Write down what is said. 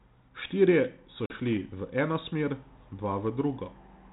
Štirje so šli v eno smer, dva v drugo.